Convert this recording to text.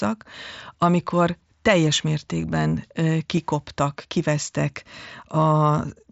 amikor teljes mértékben kikoptak, kivesztek a